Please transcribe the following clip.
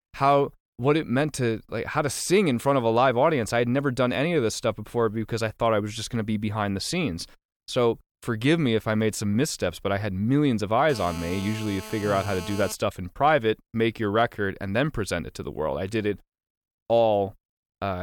how what it meant to like how to sing in front of a live audience. I had never done any of this stuff before because I thought I was just going to be behind the scenes. So forgive me if I made some missteps, but I had millions of eyes on me. Usually you figure out mm. how to do that stuff in private, make your record, and then present it to the world. I did it all uh,